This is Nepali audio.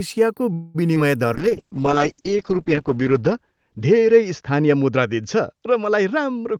इन्डोनेसियाको विनिमय दरले मलाई एक रुपियाँको विरूद्ध धेरै स्थानीय मुद्रा दिन्छ र मलाई राम्रो